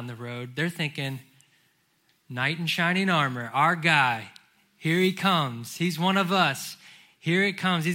the road, they're thinking, knight in shining armor, our guy, here he comes. He's one of us. Here it comes. He's